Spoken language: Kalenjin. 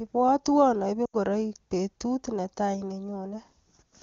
Ibwatwa aiip ngoraik betut netai nenyone.